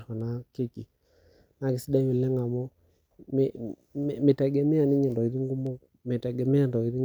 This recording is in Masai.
ena keki naa kisidai amu mitegemea ntokitin